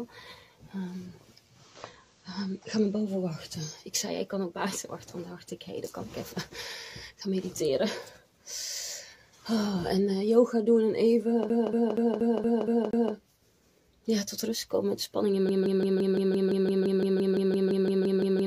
Ehm, ehm, ga me boven wachten. Ik zei, ik kan ook buiten wachten, want dacht ik, hey, dan kan ik even gaan mediteren. Oh, en eh, yoga doen en even ja, tot rust komen met spanning in mijn